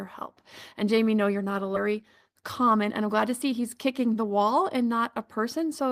help. And Jamie, no, you're not alone. very common and I'm glad to see he's kicking the wall and not a person. So